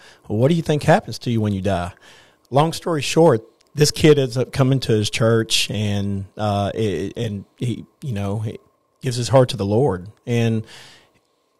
well, What do you think happens to you when you die? Long story short, this kid ends up coming to his church, and uh, it, and he, you know, he gives his heart to the Lord, and